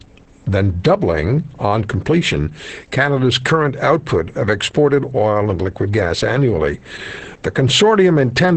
than doubling on completion Canada's current output of exported oil and liquid gas annually. The consortium intending